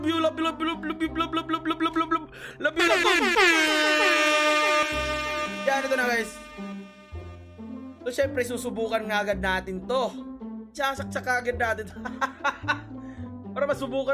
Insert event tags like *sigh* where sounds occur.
you, love you, love you, love you, love you, love you, love you, love you, love you, love you, love you, Lagom. Yan, ito na guys. So syempre susubukan nga agad natin to. Tsasak-tsaka agad natin. *laughs* Para masubukan